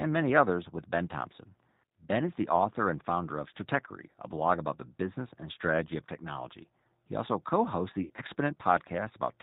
and many others with Ben Thompson. Ben is the author and founder of Stratechery, a blog about the business and strategy of technology. He also co hosts the Exponent podcast about